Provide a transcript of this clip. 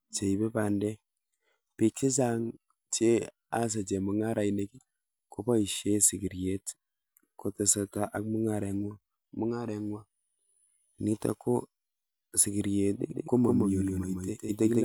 cheibei bandek, pik chechang asa chemung'arainik koboishe sigiryet kotesetai ak mungareng'wai. Nitok ko sigiryet ko momi ole moitei, itei kila